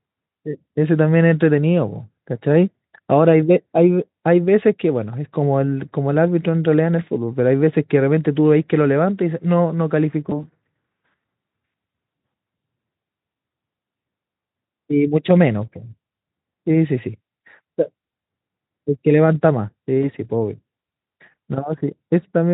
Sí. Ese también es entretenido, po, ¿cachai? Ahora hay, ve- hay, ve- hay veces que, bueno, es como el, como el árbitro en realidad en el fútbol, pero hay veces que de repente tú veis que lo levanta y dices, no, no calificó. Y mucho menos, po. Sí, sí, sí. El que levanta más. Sí, sí, pobre. No, sí. Eso también